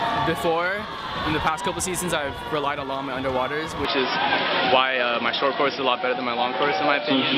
before in the past couple seasons, I've relied a lot on my underwaters, which is why uh, my short course is a lot better than my long course, in my opinion.